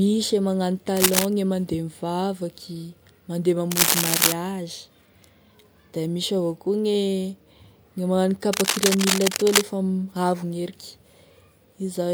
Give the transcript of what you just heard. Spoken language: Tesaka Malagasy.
misy e magnano talon gne mandeha mivavaky, misy mamonzy mariazy, da misy avao koa gne gne magnano kapa kiranile io la manoragny gn'andro avy gn'eriky, igny zao